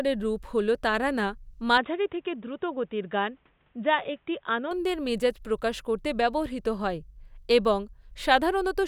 রূপ হল তারানা, মাঝারি থেকে দ্রুত গতির গান, যা একটি আনন্দের মেজাজ প্রকাশ করতে ব্যবহৃত হয় এবং সাধারণত